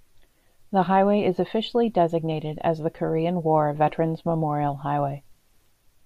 The highway is officially designated as the Korean War Veterans' Memorial Highway.